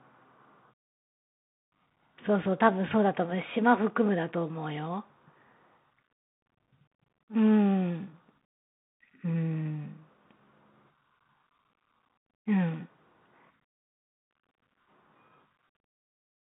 そうそう、多分そうだと思う。島含むだと思うよ。うん。うん。うん。